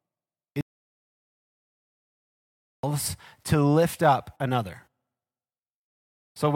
is ourselves to lift up another. So